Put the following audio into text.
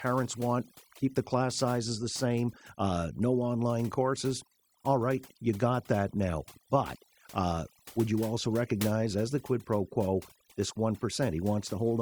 parents want, keep the class sizes the same, uh, no online courses. All right, you got that now. But uh, would you also recognize as the quid pro quo this 1%? He wants to hold